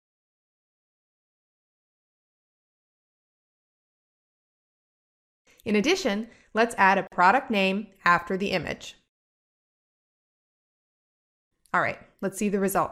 In addition, let's add a product name after the image. All right, let's see the result.